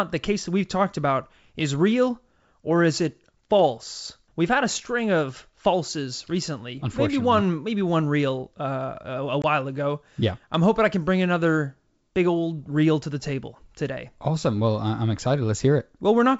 the case that we've talked about is real or is it false. We've had a string of falses recently. Maybe one, maybe one real uh, a, a while ago. Yeah, I'm hoping I can bring another big old reel to the table today. Awesome. Well, I'm excited. Let's hear it. Well, we're not